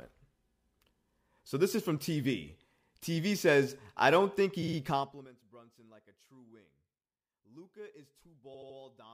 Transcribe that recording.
So this is from TV. TV says, I don't think he compliments Brunson like a true wing. Luka is too ball